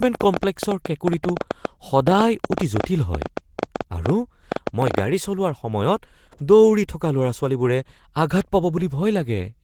কমপ্লেক্সৰ কেঁকুৰিটো সদায় অতি জটিল হয় আৰু মই গাড়ী চলোৱাৰ সময়ত দৌৰি থকা ল’ৰা-ছোৱালীবোৰে আঘাত পাব বুলি ভয় লাগে।